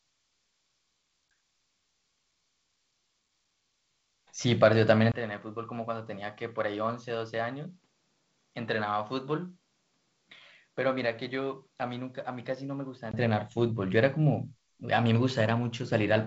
Sí, parce, yo también entrené fútbol como cuando tenía que por ahí 11 12 años, entrenaba fútbol, pero mira que yo, a mí nunca, a mí casi no me gustaba entrenar fútbol, yo era como, a mí me gustaba era mucho salir al